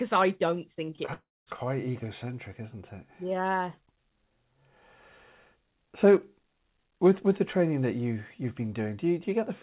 because i don't think it quite egocentric isn't it yeah so with with the training that you you've been doing do you, do you get the